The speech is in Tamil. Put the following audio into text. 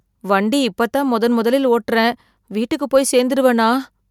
வண்டி இப்பதான் முதன் முதலில் ஓட்றேன் வீட்டுக்கு போய் சேர்ந்துடுவேனா!